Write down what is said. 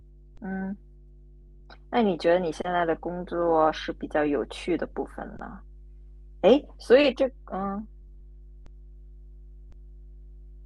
嗯，那你觉得你现在的工作是比较有趣的部分呢？诶，所以这嗯，